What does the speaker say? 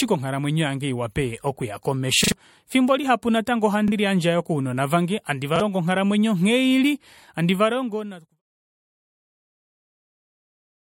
ashike onghalamwenyo yange iwape okuya komesho efimbo lihapu natango ohandi liyandje yoo kounona vange handi valongo onghalamwenyo nghee ili handi valongo yoo noku vapula yoo kutya oshike oosho vahala okuninga mokukalamwenyo